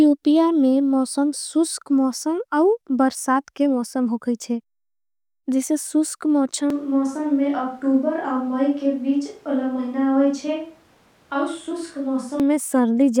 यूपिया में मौसम सुस्क मौसम औँ बर्सात के मौसम हो गईचे। जिसे सुस्क मौसम में अक्टूबर औँ मय के बीच अलब महिना। आवाईचे औँ सुस्क मौसम में सर्दी